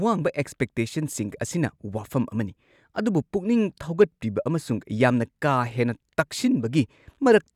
ꯑꯋꯥꯡꯕ ꯑꯦꯛꯁꯄꯦꯛꯇꯦꯁꯟꯁꯤꯡ ꯑꯁꯤꯅ ꯋꯥꯐꯝ ꯑꯃꯅꯤ, ꯑꯗꯨꯕꯨ ꯄꯨꯛꯅꯤꯡ ꯊꯧꯒꯠꯄꯤꯕ ꯑꯃꯁꯨꯡ ꯌꯥꯝꯅ ꯀꯥ ꯍꯦꯟꯅ ꯇꯛꯁꯤꯟꯕꯒꯤ ꯃꯔꯛꯇ